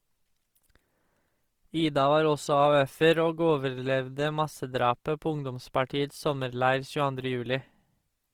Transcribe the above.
Ida var også AUF-er og overlevde massedrapet på ungdomspartiets sommerleir 22. juli.